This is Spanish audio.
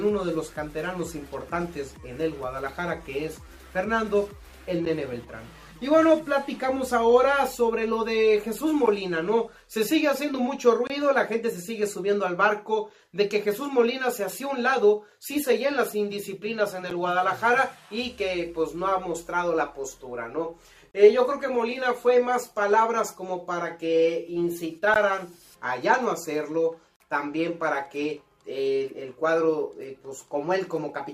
uno de los canteranos importantes en el Guadalajara, que es Fernando el nene Beltrán. Y bueno, platicamos ahora sobre lo de Jesús Molina, ¿no? Se sigue haciendo mucho ruido, la gente se sigue subiendo al barco de que Jesús Molina se hacía un lado, sí seguían las indisciplinas en el Guadalajara y que pues no ha mostrado la postura, ¿no? Eh, yo creo que Molina fue más palabras como para que incitaran a ya no hacerlo, también para que eh, el cuadro, eh, pues como él, como